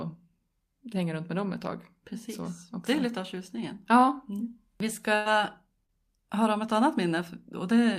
hänga runt med dem ett tag. Precis, det är lite av tjusningen. Ja. Mm. Vi ska höra om ett annat minne och det